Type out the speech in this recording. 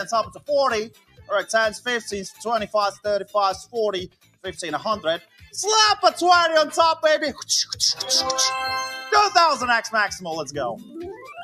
on top of the 40. All right, 10s, 15s, 25s, 35s, 40, 15, 100. Slap a 20 on top, baby. 2000x maximal, let's go.